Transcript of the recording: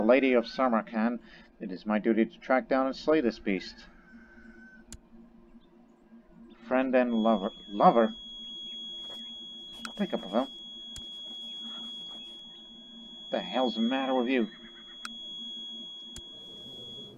Lady of Samarkand, it is my duty to track down and slay this beast. Friend and lover. Lover? Think up of him the hell's the matter with you?